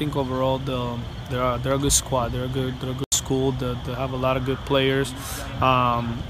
think overall the, they're a, they're a good squad. They're a good they're a good school. They, they have a lot of good players. Um,